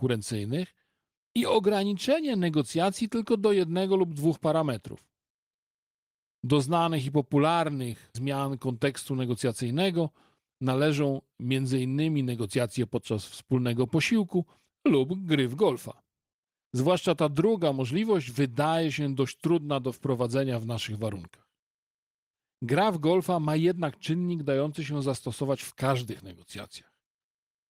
konkurencyjnych i ograniczenie negocjacji tylko do jednego lub dwóch parametrów. Do znanych i popularnych zmian kontekstu negocjacyjnego należą m.in. negocjacje podczas wspólnego posiłku lub gry w golfa. Zwłaszcza ta druga możliwość wydaje się dość trudna do wprowadzenia w naszych warunkach. Gra w golfa ma jednak czynnik dający się zastosować w każdych negocjacjach.